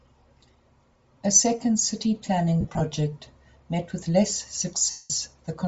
A second city planning project met with less success the